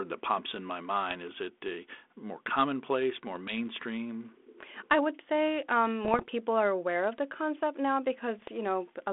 that pops in my mind. Is it more commonplace, more mainstream? I would say um, more people are aware of the concept now because you know a